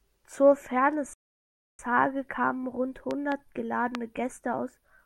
Zur Vernissage kamen rund hundert geladene Gäste aus